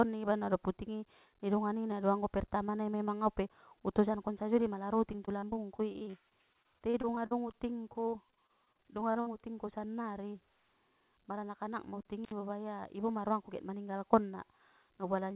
ningiba nodop utingi, i donganina do anggo pertama nai memang aupe, u tojankon sajo dei mala ro uting tu lambungku i te dung adong utingku, dung adong utingku sannari, maranak anak ma utingi baya i bo ma roaku get maninggalkonna, u balanjoi